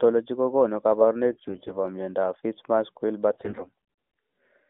Ontology kokonu koborunoikchu chebo miondab Fitzsimmons Guilbert syndrome.